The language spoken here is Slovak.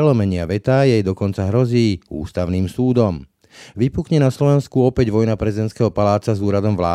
prelomenia veta jej dokonca hrozí ústavným súdom. Vypukne na Slovensku opäť vojna prezidentského paláca s úradom